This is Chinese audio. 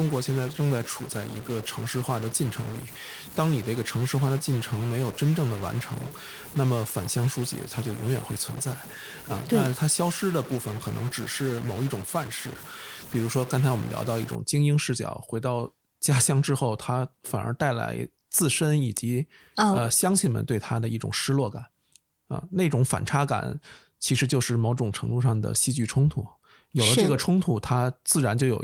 国现在正在处在一个城市化的进程里，当你这个城市化的进程没有真正的完成，那么返乡书写它就永远会存在。啊，但是它消失的部分可能只是某一种范式，比如说刚才我们聊到一种精英视角，回到家乡之后，它反而带来。自身以及呃乡亲们对他的一种失落感，啊，那种反差感其实就是某种程度上的戏剧冲突。有了这个冲突，它自然就有